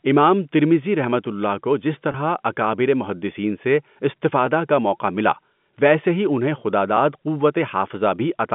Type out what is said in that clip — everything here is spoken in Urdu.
امام ترمذیؒ کو جس طرح اکابر محدثین سے استفادہ کا موقع ملا، ویسے ہی انہیں خداداد قوتِ حافظہ بھی